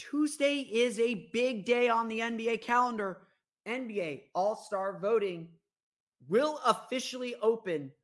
Tuesday is a big day on the NBA calendar. NBA All Star voting will officially open